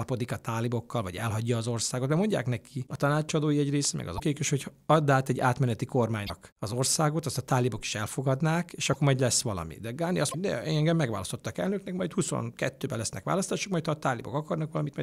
megállapodik a tálibokkal, vagy elhagyja az országot, de mondják neki a tanácsadói egy része, meg az amerikai is, hogy add át egy átmeneti kormánynak az országot, azt a tálibok is elfogadnák, és akkor majd lesz valami. De Gáni azt mondja, hogy de engem megválasztottak elnöknek, majd 22-ben lesznek választások, majd ha a tálibok akarnak valamit, majd